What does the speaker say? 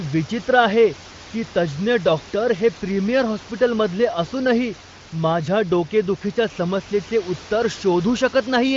विचित्र आहे की तज्ज्ञ डॉक्टर हे प्रीमियर हॉस्पिटलमधले असूनही माझ्या डोकेदुखीच्या समस्येचे उत्तर शोधू शकत